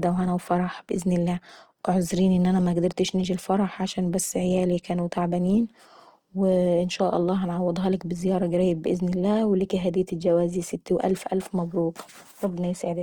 وهنا اباذن الله. اعذريني اني مقدرتش انجيلك الفرح عشان بس اعيالي كانوا تعبانين، وهنعوضهالك بزيارة اقريب باذن الله وليكي هدية الفرح يا ستاي. وربنا يسعدك الف الف مبروك.